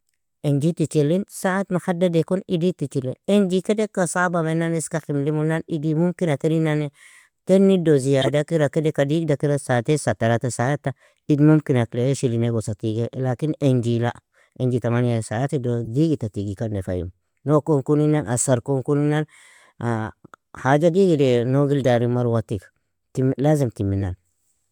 enji tichelin, saat muhadd eakon idi tichelin. Enji kedeka saaba menan eska himlimunan idi mumkina terinanne, teni do ziyada kira kede ka digda kira. ساعتين saa تلاتة saatta idd mumkina akli ishilina igosa tige, لكن enji لا, enji تمانية ساعات ido digita tigjika nefaymu. Noug kon kuninan, asar kon kuninan haja digid wea nougil dari maruwatik, timm lazim timminan.